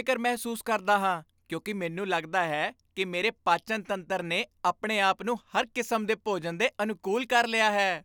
ਮਹਿਸੂਸ ਕਰਦਾ ਹਾਂ ਕਿਉਂਕਿ ਮੈਨੂੰ ਲੱਗਦਾ ਹੈ ਕਿ ਮੇਰੇ ਪਾਚਨ ਤੰਤਰ ਨੇ ਆਪਣੇ ਆਪ ਨੂੰ ਹਰ ਕਿਸਮ ਦੇ ਭੋਜਨ ਦੇ ਅਨੁਕੂਲ ਕਰ ਲਿਆ ਹੈ।